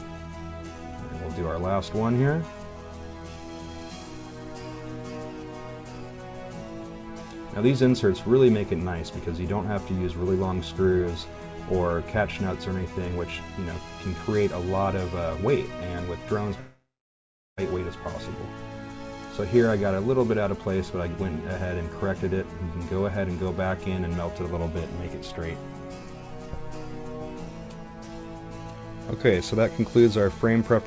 And we'll do our last one here. Now these inserts really make it nice because you don't have to use really long screws or catch nuts or anything, which you know can create a lot of uh, weight. And with drones, we lightweight as possible. So here I got a little bit out of place, but I went ahead and corrected it. You can go ahead and go back in and melt it a little bit and make it straight. Okay, so that concludes our frame